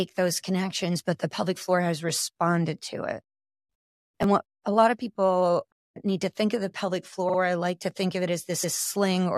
those connections, but the pelvic floor has responded to it. And what a lot of people need to think of the pelvic floor, I like to think of it as this sling or